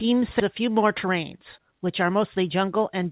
"Team Sabre" a few more terrains which are mostly jungle and